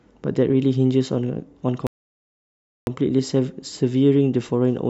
but that really hinges on A on completely severing the foreign